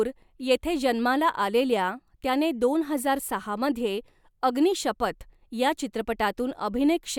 येथे जन्माला आलेल्या त्याने दोन हजार सहा मध्ये अग्नीशपथ या चित्रपटातून अभिनय